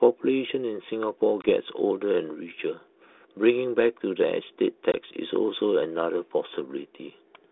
population in Singapore gets older and richer bringing back to the estate tax is also another possibility